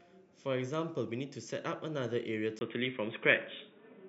for example we need to set up another area totally from scratch